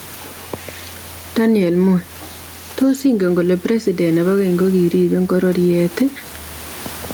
Daniel Moi:Tos ingen kole presdent nebo ngeny ko kiribe ngororiet?